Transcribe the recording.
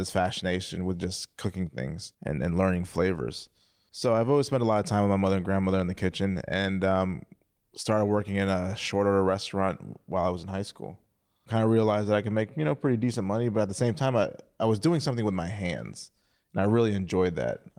this fascination with just cooking things and, and learning flavors. So I've always spent a lot of time with my mother and grandmother in the kitchen and um, started working in a short order restaurant while I was in high school. Kind of realized that I could make, you know, pretty decent money, but at the same time, I, I was doing something with my hands. And I really enjoyed that.